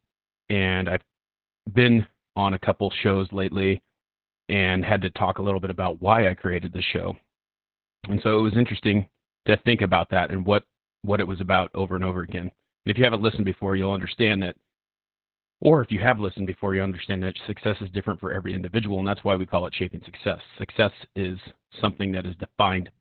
And I've been on a couple shows lately and had to talk a little bit about why I created the show. And so it was interesting to think about that and what what it was about over and over again. And if you haven't listened before, you'll understand that. Or if you have listened before, you understand that success is different for every individual. And that's why we call it shaping success. Success is something that is defined